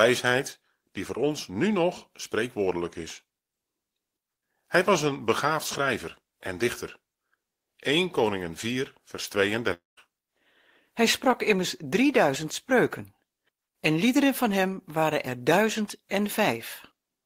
Wijsheid die voor ons nu nog spreekwoordelijk is. Hij was een begaafd schrijver en dichter. 1 Koningen 4, vers 32. Hij sprak immers 3000 spreuken, en liederen van hem waren er 1005.